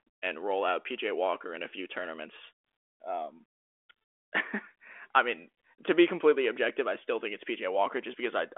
and roll out PJ Walker in a few tournaments. Um, I mean, to be completely objective, I still think it's PJ Walker just because I,